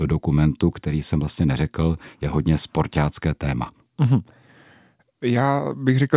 do dokumentu, který jsem vlastně neřekl, je hodně sportácké téma. Mm-hmm. Já bych řekl,